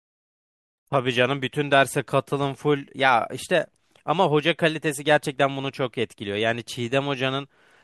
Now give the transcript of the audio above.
Tabii canım bütün derse katılım full. Ya işte ama hoca kalitesi gerçekten bunu çok etkiliyor. Yani Çiğdem hocanın